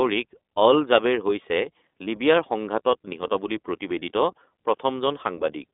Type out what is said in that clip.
নাগৰিক Al Jaber হৈছে লিবিয়াৰ সংঘাতত নিহত বুলি প্ৰতিবেদিত প্ৰথমজন সাংবাদিক।